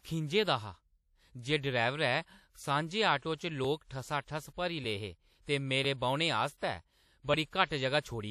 खिंझे दा हा जे ड्राइवरै सांझे-ऑटो च लोक ठसाठस भरी ले हे ते मेरे बौह्‌ने आस्तै बड़ी घट्ट जगह् छोड़ी